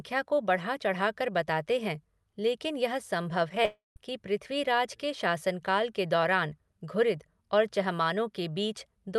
को बढ़ा चढ़ाकर बताते हैं, लेकिन यह संभव है कि पृथ्वीराज के शासनकाल के दौरान घुरिद और चहमानों के बीच दो